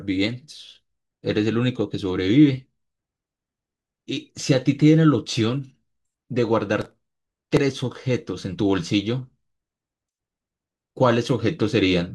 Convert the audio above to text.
superviviente, eres el único que sobrevive. Y si a ti te dieran la opción de guardar tres objetos en tu bolsillo, ¿cuáles objetos serían?